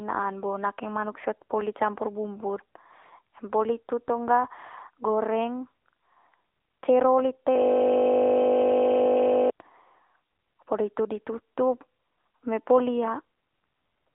naan bo nakeng manuk siot poli campur bumbu'r. Me poli itu tong ga, goreng cero lite poli itu di tutup. Me poli